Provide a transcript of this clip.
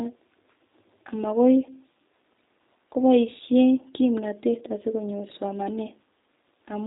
amakoi koboisie kimnotet asikonyor somanet